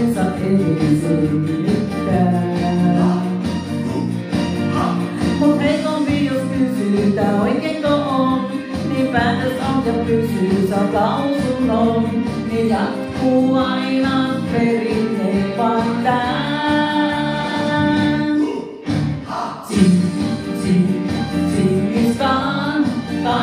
Nykyisyysä lausunnon, niin jatkuu aina perinne vaan tää. Singiskaan